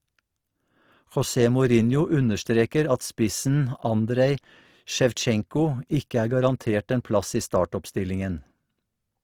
José Mourinho understreker at spissen Andrej Sjevtsjenko ikke er garantert en plass i startoppstillingen.